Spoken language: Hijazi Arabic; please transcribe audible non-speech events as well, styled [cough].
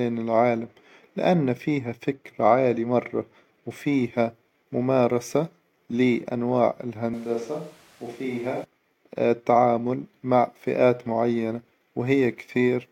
العالم، لأن فيها فكر عالي مرة، وفيها ممارسة لأنواع الهندسة وفيها [hesitation] تعامل مع فئات معينة، وهي كثير